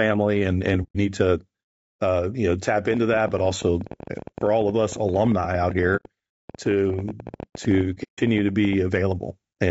family, and and need to uh, you know tap into that, but also for all of us alumni out here to to continue to be available